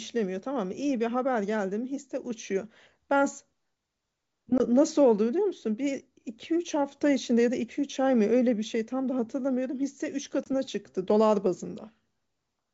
işlemiyor tamam mı? İyi bir haber geldi mi hisse uçuyor. Ben Na- Nasıl oldu biliyor musun? Bir iki üç hafta içinde ya da iki üç ay mı öyle bir şey tam da hatırlamıyorum. Hisse 3 katına çıktı dolar bazında.